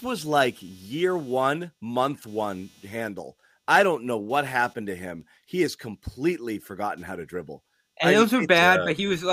was like year one, month one handle. I don't know what happened to him. He has completely forgotten how to dribble. And I, those were bad, uh, but he was